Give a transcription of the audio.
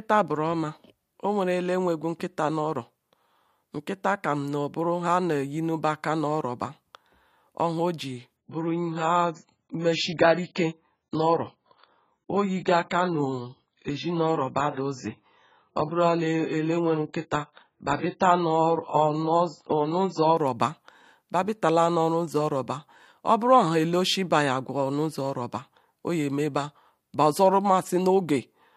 boro-omah owerele nwehgu nkita nu oro nkita kam noh bu nha nne yinuba-akah nu oro bah orh nhe oji buru nha meshiriga ikeh nu-oro oyiga akah nu ozinoro bama zi obula nu ele nweru nkita obita nu nu uzor oooba oburu oha ele-oshi biagwu nu uzor oro-bah uyeme